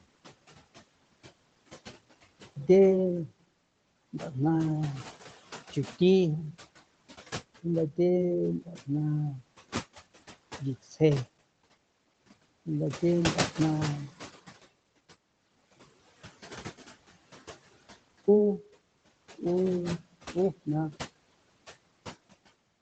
the nthajna chuthi thi ntha the nthajna giitsjeen thi ntha the nthajna tju'u u u jna.